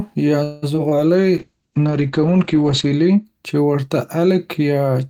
یا ذغالې نري کوونکې وسیلې (چې ورته الک یا